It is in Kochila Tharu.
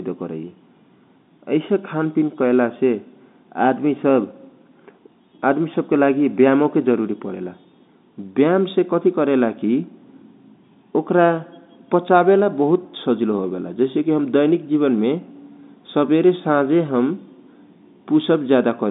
करैए । यैसे खानपिन कैलासे आदमी सब आदमी सबके लागि ब्यामो के जरुरी परेला । ब्याम से कथि ओकरा पचावेला बहुत सजिलो होवेला जैसे कि हम दैनिक जिवनमे सबेरे साझे हम पुसअउ ज्यादा